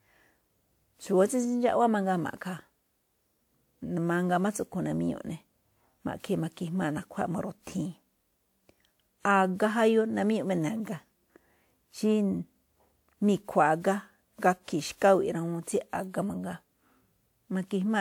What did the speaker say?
xúwán tsí tsindxawá mangaa ma̱ꞌkha̱, mangaa máꞌ tsúꞌkhue̱n namíñu̱ꞌ eꞌne. Na̱ꞌkhe̱e̱ na̱ki̱jmaa̱ nakhuáaꞌ ma̱ru̱thii̱n. A̱ga jayu, namíñu̱ꞌ máꞌ eꞌne a̱ga, xí mi̱khua̱a̱ꞌ a̱ga, gakhi̱i̱ xkawe̱ꞌ rawuun tsí a̱ga mangaa, ma̱ki̱jmaa̱